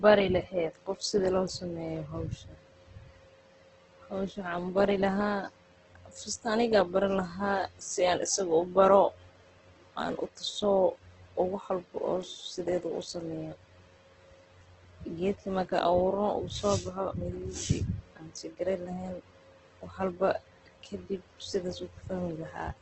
ubari leheed qof sidha loo sameeyo howshan waan tusi lahaa geedka markaam abuuro Kadib.